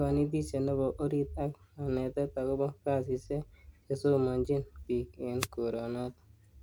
konetishie nebo orit ak kanetet agobo kasisiek chesomonyin bik en koronoton.